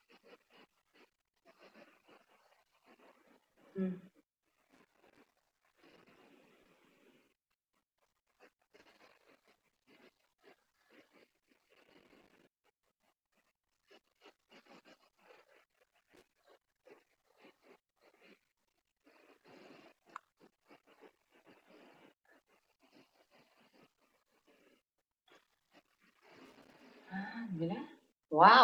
mm. Ah, mirá.